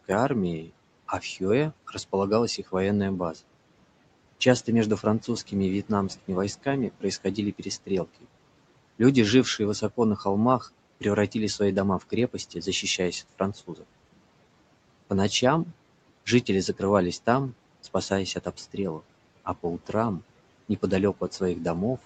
армией, а в Хюэ располагалась их военная база. Часто между французскими и вьетнамскими войсками происходили перестрелки. Люди, жившие высоко на холмах, превратили свои дома в крепости, защищаясь от французов. По ночам жители закрывались там, спасаясь от обстрелов, а по утрам, неподалеку от своих домов,